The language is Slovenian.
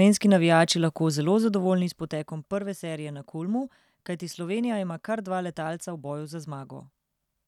slovenski navijači lahko zelo zadovoljni s potekom prve serije na Kulmu, kajti Slovenija ima kar dva letalca v boju za zmago!